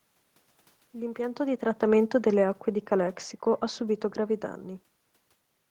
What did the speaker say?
L'impianto di trattamento delle acque di Calexico ha subito gravi danni.